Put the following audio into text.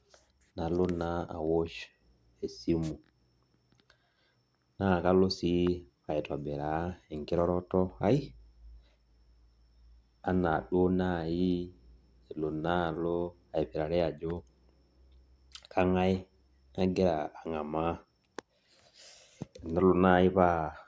nalo naa awosh esimu. Na kalo si aitobiraa enkiroroto ai, anaa duo nai elo naalo aipirare ajo kang'ae agira ang'amaa. Enelo nai paa